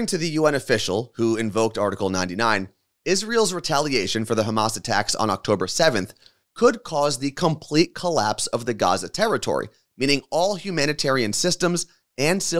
to the UN official who invoked Article 99, Israel's retaliation for the Hamas attacks on October 7th could cause the complete collapse of the Gaza territory, meaning all humanitarian systems and civil